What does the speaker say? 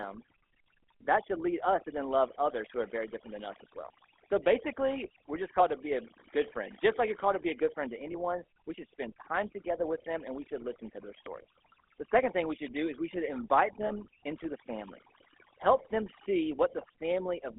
him, that should lead us to then love others who are very different than us as well. So basically, we're just called to be a good friend. Just like you're called to be a good friend to anyone, we should spend time together with them and we should listen to their story. The second thing we should do is we should invite them into the family help them see what the family of